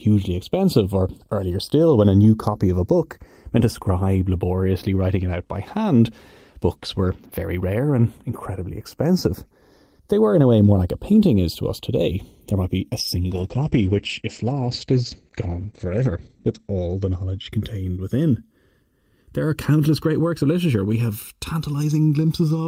hugely expensive, or earlier still, when a new copy of a book meant a scribe laboriously writing it out by hand, books were very rare and incredibly expensive. They were, in a way, more like a painting is to us today. There might be a single copy, which, if lost, is gone forever, with all the knowledge contained within. There are countless great works of literature we have tantalising glimpses